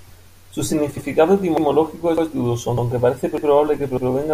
Su significado etimológico es dudoso aunque parece probable que provenga